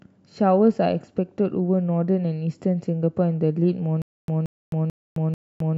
showers are expected over northern and eastern Singapore in the late morning